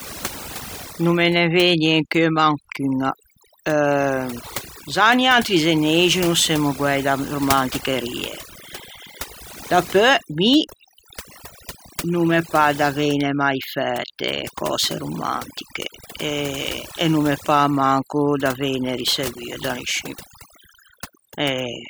No me ne vëgne in cheu manc'uña. Za noiatri zeneixi no semmo guæi da romanticherie dapeu mi no me pâ d'aveine mai fæte cöse romantiche e e no me pâ manco d'aveine riçevue da nisciun e